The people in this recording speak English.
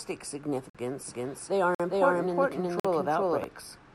significance they are important in the control of outbreaks.